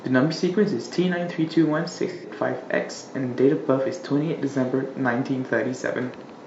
The Number sequence IS T nine three two one six five X and Date of birth IS twenty eight December nineteen thirty seven